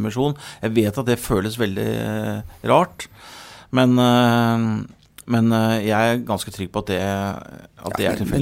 emisjon. Jeg vet at det føles veldig eh, rart, men eh, men jeg er ganske trygg på at det, at det ja, er tilfeldig.